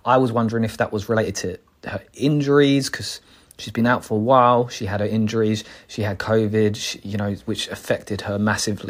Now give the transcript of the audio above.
I was wondering if that was related to her injuries because. She's been out for a while. She had her injuries. She had COVID, she, you know, which affected her massively.